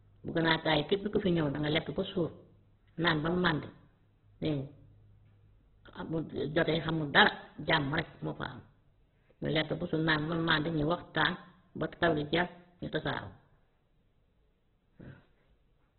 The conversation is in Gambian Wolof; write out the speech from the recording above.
bugg naa gaa yi képp ku fi ñëw, na nga lekk ba suur, naan ba mandi, dégg nga, amut jote xamut dara jàmm rek moo fa am, ñu lekk ba suur, naan ba mandi, ñu waxtaan ba xew mi jeex ñu tasaaroo.